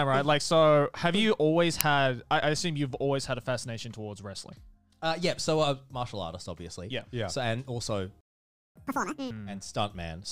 right? Like, so have you always had? I, I assume you've always had a fascination towards wrestling. Uh, yeah, so a uh, martial artist, obviously. Yeah. Yeah. So and also performer mm. and stuntman. So